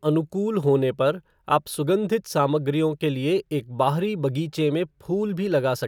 अनुकूल होने पर आप सुगंधित सामग्रियों के लिए एक बाहरी बगीचे में फूल भी लगा